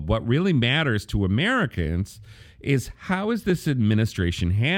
What really matters to Americans is how is this administration handling